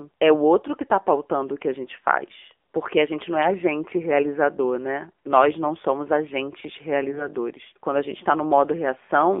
é o outro que está pautando o que a gente faz. Porque a gente não é agente realizador, né? Nós não somos agentes realizadores. Quando a gente está no modo reação,